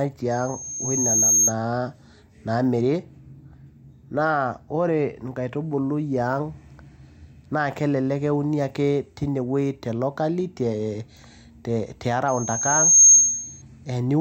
tiang oinena naa naamiri, naa ore nkaitubulu iang naa kelelek euni ake teine wueji te locally te te around ake ang